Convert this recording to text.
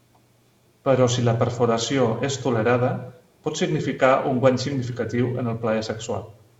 Però si la perforació és tolerada, pot significar un guany significatiu en el plaer sexual.